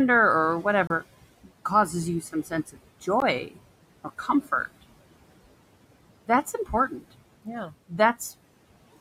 gender or whatever, causes you some sense of joy or comfort, that's important. Yeah. That's